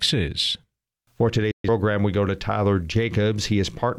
Texas. For today's program, we go to Tyler Jacobs. He is partner